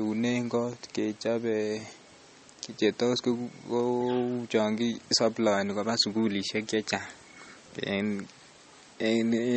sikiunen koot, kechobe chetos kouu chon kisoploeni kobaa sukulishek chechang en emenyon,